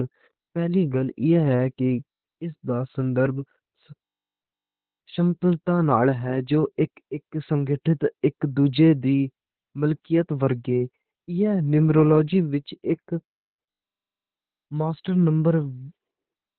نیں۔ پہلی گل ایہ ہے کہ ایہدا سندربھ سمرتہ نال ہے۔ جو اک اک سنگٹھت اک دوجے دی ملکیتی ورگے۔ ایہ نمبرولوجی وچ اک ماسٹر نمبر